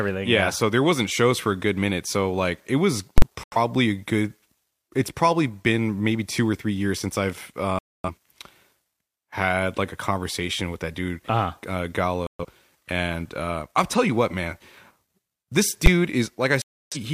everything. Yeah, yeah, so there wasn't shows for a good minute. So like it was probably a good. It's probably been maybe two or three years since I've um had like a conversation with that dude, uh-huh. uh Gallo. And uh, I'll tell you what, man, this dude is like I he